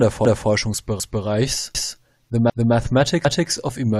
Sonderforschungsbereichs „The Mathematics of